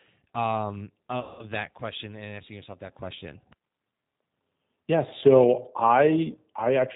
um, of that question, and asking yourself that question? Yeah. So I I